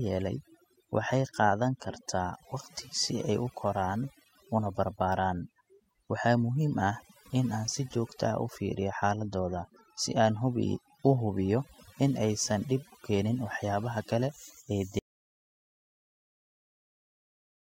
yeelay waxay qaadan kartaa waqti si ay u koraan una barbaaran. Waxaa muhiim ah in aan si joogto ah u fiiriyo xaaladooda, si aan hibi.., u hubiyo in aysan dhib u keenin waxyaabaha kale ee waqtiga